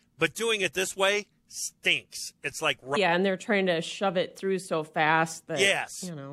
But doing it this way stinks. It's like yeah, and they're trying to shove it through so fast that yes, you know,